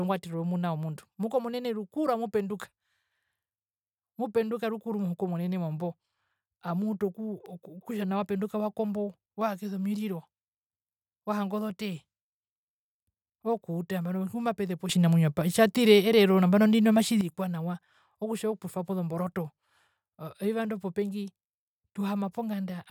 rongwatero yomuna womundu muhukomunene rukuru amupenduka amupenduka rukuru muhukomunene amuutu okuu okutja nao mwapenduka mwakombo mwakisa omiriro wahanga ozotee okutja nambano tjimapezepwa otjinamwinyo okutja otjinamwinyo tjatire erero nambano ndino matjizikwa nawa okutja ookutwapo zomborotoeyuva ndo popengi tuhaama ponganda